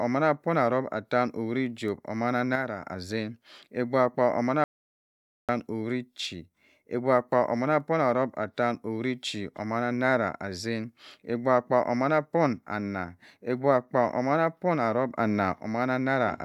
omanna po erop attan owit johb omanna naira asin, abgubha kpa omanna atten owit chi abgubha kpa owit chi omanna naira asin, abghbha kpa omanna omanna naira